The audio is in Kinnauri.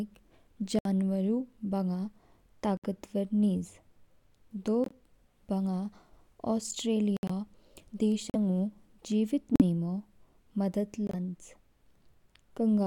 जनवरू बांगा ताकतवर निज। दो बांगा दोपंग ऑस्ट्रेलिया देशांगो जीवित नीमो मदद लॉन्च। कंगारू